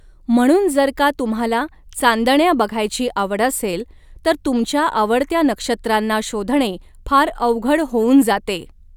म्हणून, जर का तुम्हाला चांदण्या बघायची आवड असेल, तर तुमच्या आवडत्या नक्षत्रांना शोधणे फार अवघड होउन जाते.